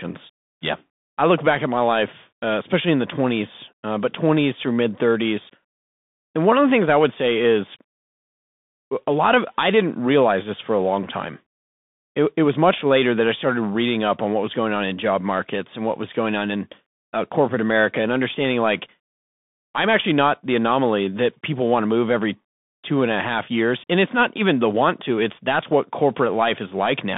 Yeah. I look back at my life, uh, especially in the 20s, uh, but 20s through mid 30s. And one of the things I would say is a lot of, I didn't realize this for a long time. It, it was much later that I started reading up on what was going on in job markets and what was going on in uh, corporate America and understanding like I'm actually not the anomaly that people want to move every two and a half years. And it's not even the want to, it's that's what corporate life is like